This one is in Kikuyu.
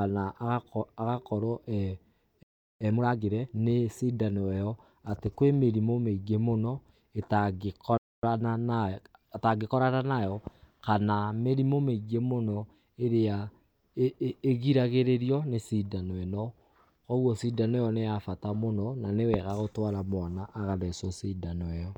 kana agakorwo emũrangĩre nĩ cindano ĩyo atĩ kwĩ mĩrimũ mĩingĩ mũno itangĩkorana atangĩkorana nayo kana mĩrimu mĩingĩ mũno ĩrĩa igĩragĩrĩrio nĩ cindano ĩno. Kogwo cindano ĩyo nĩ ya bata mũno na nĩ wega gũtwara mwana agathecwo cindano ĩyo.